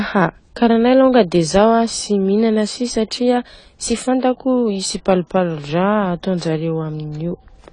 Aha, karanay lônga dia zao an tsy minana si satria an tsy fantako i tsipalopalodraha atônjareo aminio.